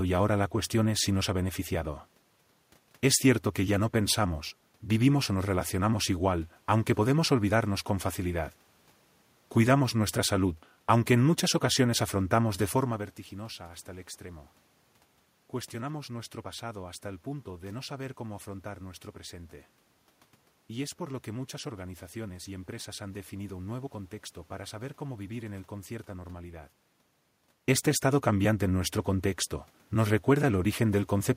y ahora la cuestión es si nos ha beneficiado. Es cierto que ya no pensamos, vivimos o nos relacionamos igual, aunque podemos olvidarnos con facilidad. Cuidamos nuestra salud, aunque en muchas ocasiones afrontamos de forma vertiginosa hasta el extremo cuestionamos nuestro pasado hasta el punto de no saber cómo afrontar nuestro presente. Y es por lo que muchas organizaciones y empresas han definido un nuevo contexto para saber cómo vivir en él con cierta normalidad. Este estado cambiante en nuestro contexto, nos recuerda el origen del concepto